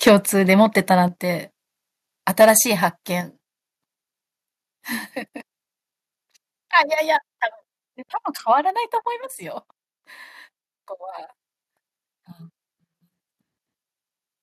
共通で持ってたなんて、新しい発見。あ、いやいや、多分、で多分変わらないと思いますよ、ここは。うん、